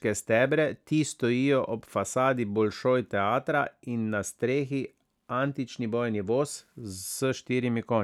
stebre, ti stojijo ob fasadi Bolšoj teatra, in na strehi antični bojni voz s štirimi